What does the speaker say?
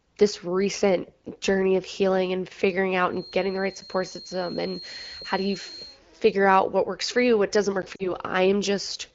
this recent journey of healing and figuring out and getting the right support system and how do you f- figure out what works for you, what doesn't work for I am just